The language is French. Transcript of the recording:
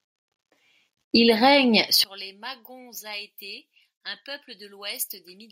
Il règne sur les Magonsæte, un peuple de l'ouest des